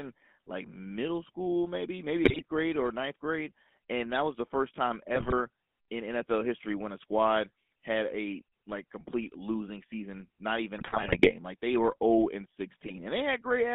in like middle school, maybe, maybe eighth grade or ninth grade, and that was the first time ever in NFL history when a squad had a like complete losing season, not even tying a game. Like they were 0 and 16. And they had great